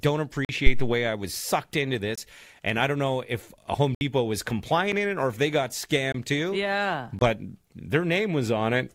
don't appreciate the way I was sucked into this. And I don't know if Home Depot was compliant in it or if they got scammed too. Yeah. But their name was on it